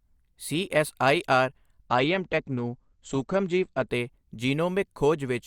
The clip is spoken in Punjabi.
ਸੀਐੱਸਆਈਆਰ ਆਈਐੱਮਟੈੱਕ ਨੂੰ ਸੂਖਮਜੀਵ ਅਤੇ ਜੀਨੋਮਿਕ ਖੋਜ ਵਿੱਚ